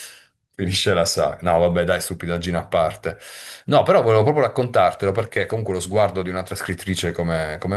finisce la saga. No, vabbè, dai, stupidaggine a parte. No, però volevo proprio raccontartelo perché comunque lo sguardo di un'altra scrittrice come, come